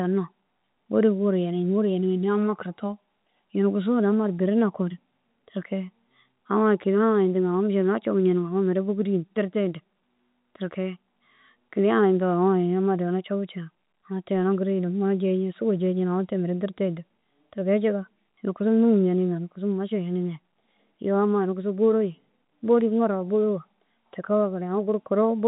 na buru wuru yenii wuru yenii amma kirdo yunu gisiru ginna amma ru biri nakuure teke. Aũ « ekega » yintiŋa au mîšilu ina cobu nceniŋa au mire bûgiri ni dirde ntig tike. « Kiliya » ntoo au ai amma ru ina cobu ceniga au te ina sûga jeyi nceniŋ au mire « dirde » ntig. Tike jika ini kisum nûŋa yeniŋa ye ini kisum maša yeniŋa ye. Iyoo amma ini kisum bôla ye tike wo gali aũ guru kiroo